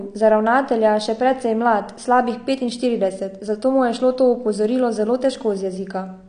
za ravnatelja, še precej mlad, slabih petinštirideset, zato mu je šlo to opozorilo zelo težko z jezika.